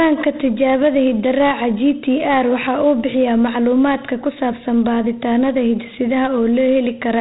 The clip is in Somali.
Diiwaanka Tijaabada Hidde-raaca (GTR) waxa uu bixiyaa macluumaadka ku saabsan baadhitaannada hidde-sidaha ee loo heli karo